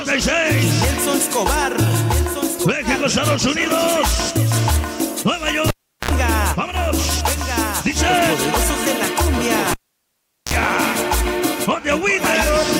86. Y Nelson Escobar. Nelson México, Estados Unidos, Nueva York. Venga. Vámonos. Venga. Dice. la cumbia. oye